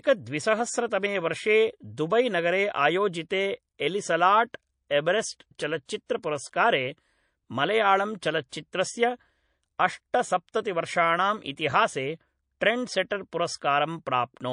सप्ताधिकद्विसहस्रतमे वर्षे दुबैनगरे आयोजिते एटिसलाट् एवरेस्ट् चलच्चित्रपुरस्कारे मलयाळम् चलच्चित्रस्य अष्टसप्ततिवर्षाणाम् इतिहासे ट्रेण्ड्सेटर् पुरस्कारं प्राप्नोत्